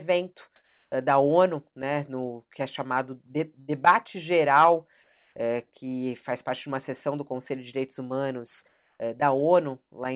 evento da ONU, né, no que é chamado de, debate geral, que faz parte de uma sessão do Conselho de Direitos Humanos da ONU lá em